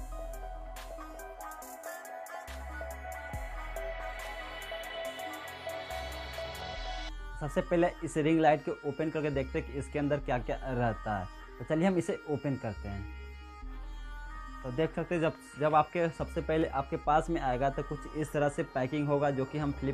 सबसे पहले इस रिंग लाइट को ओपन करके देखते हैं कि इसके अंदर क्या क्या रहता है तो चलिए हम इसे ओपन करते हैं तो देख सकते हैं जब जब आपके सबसे पहले आपके पास में आएगा तो कुछ इस तरह से पैकिंग होगा जो कि हम